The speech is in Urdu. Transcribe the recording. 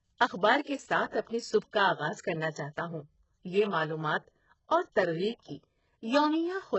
اخبار کے ساتھ اپنی صبح کا آغاز کرنا چاہتا ہوں۔ یہ معلومات اور ترغیب کی یومیہ